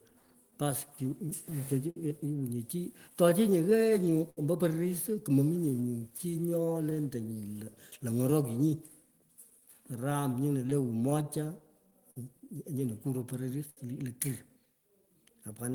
Baas nyu rwinye chi. Tochinyi ghaa yee nyu ombo pororis, kumominye nyu chi lentenyu lo ng'orokinyi karam nyino le umacha, nyino kuroi pororis lo kurr. apkana